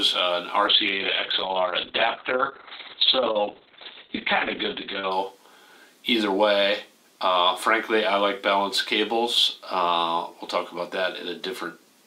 an RCA to XLR adapter. So you're kind of good to go either way. Uh, frankly, I like balanced cables. Uh, we'll talk about that at a different